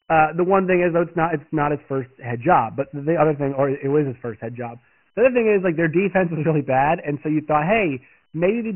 uh, the one thing is though it's not it's not his first head job, but the other thing, or it was his first head job. The other thing is like their defense was really bad, and so you thought, hey, maybe the